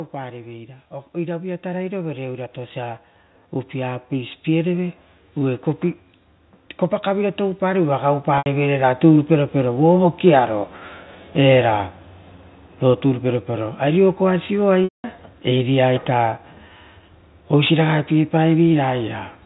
gauparevera ira vuia tarairovere irato osia upiaia apeisi piereve, uva kopakavira touparevere ra era turu peropero vo vokiaro era ro turu peropero arioia koasio aia iria ita oisi raga pie paevera aia